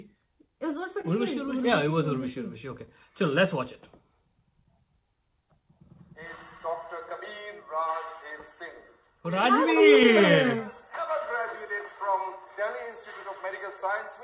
It was Urvashi. Urvashi, Urvashi. Urvashi. Yeah, it was Urvashi, Urvashi. Okay, so let's watch it. Is Dr. Kabir Raj Hir Singh Rajveer! Kawar graduated from Delhi Institute of Medical Science